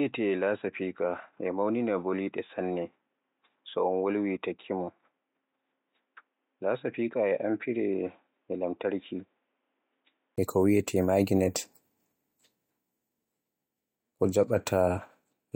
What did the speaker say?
wiyeete lasafika e mawnina boliɗe sanne, so un wolwi takki mun, lasafika e amfire e lamtarki e ko wiyeete miginet ko jaaɓata